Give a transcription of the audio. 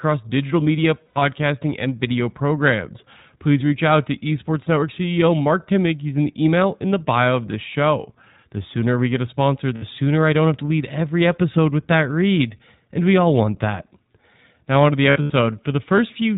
across digital media, podcasting, and video programs. Please reach out to Esports Network CEO Mark Timig using the email in the bio of this show. The sooner we get a sponsor, the sooner I don't have to lead every episode with that read and we all want that. Now, on to the episode. For the first few